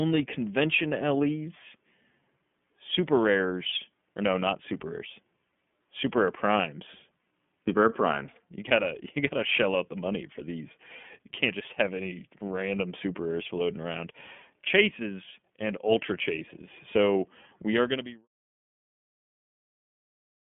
only convention LEs, super rares, or no, not super rares, super rare primes. Super rare primes. You gotta you gotta shell out the money for these. You can't just have any random super rares floating around. Chases and ultra chases. So we are going to be running a tournament. We're going to be working out the details